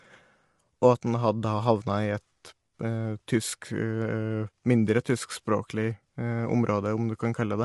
Og at en hadde da havna i et tysk mindre tyskspråklig område, om du kan kalle det det.